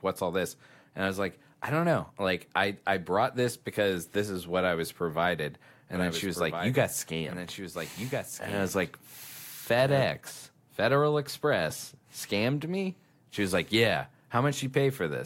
"What's all this?" And I was like, "I don't know. Like, I I brought this because this is what I was provided." And then she was like, "You got scammed," and I was like, "FedEx, Federal Express, scammed me." She was like, "Yeah." How much you pay for this?